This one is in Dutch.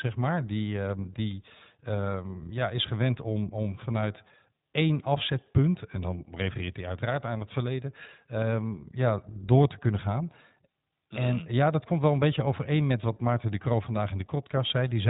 zeg maar. Die, die Ehm, ja, is gewend om, om vanuit één afzetpunt, en dan refereert hij uiteraard aan het verleden, ehm, ja, door te kunnen gaan. En mm. ja, dat komt wel een beetje overeen met wat Maarten de Kroo vandaag in de podcast zei. Die